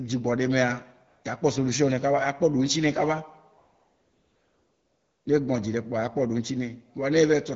dzi gbɔ̃ ɖɛ mea, yea kpɔ solution ne kaba, yea kpɔ ɖo ŋuti nɛ kaba. Ne egbɔ̃ dzi ɖɛ kpoa yea kpɔ ɖo ŋuti ne. Vɔa ne evayi tsɔ